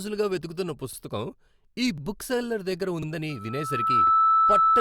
రోజులుగా వెతుకుతున్న పుస్తకం ఈ బుక్ సెల్లర్ దగ్గర ఉందని వినేసరికి పట్టలేని